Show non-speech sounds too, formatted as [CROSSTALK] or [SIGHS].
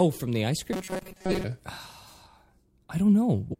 Oh, from the ice cream truck? Hell yeah. [SIGHS] I don't know.